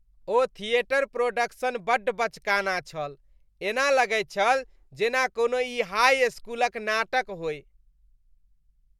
ओ theatre production बड्ड बचकाना छल । ऐना लगैत छल जेना ई कोनो हाई इसकुलक नाटक होय।